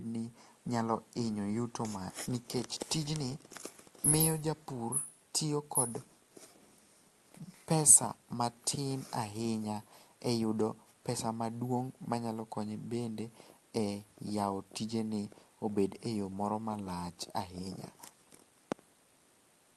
nyalo hinyo yuto mare nikech tijni miyo japur tiyo kod pesa matin ahinya e yudo pesa maduong' manyalo konye bende e yawo tijene obed e yo moro malach ahinya.